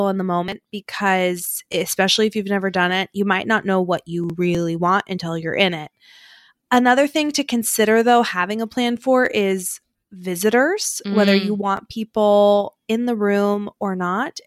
in the moment because, especially if you've never done it, you might not know what you really want until you're in it. Another thing to consider, though, having a plan for is visitors, mm-hmm. whether you mm. want people in the room or not,